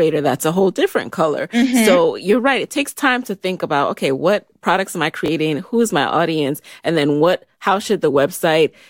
that's a whole different color. Mm-hmm. So you're right. It takes time to think about, okay, what products am I creating? Who is my audience? And then what, how should the website